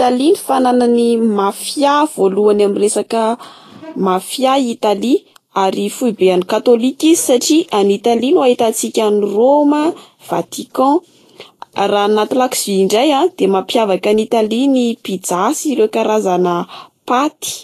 Italie ny fananany mafia, voaloany amin'ny resaka mafia i Italie. Ary foibe an'ny catholique izy satria any Italie no ahitantsika an'i Roma, Vatican. Ary raha anaty lakozia indray a, de mampiavaka an'i Italie ny pizza sy ireo karazana paty.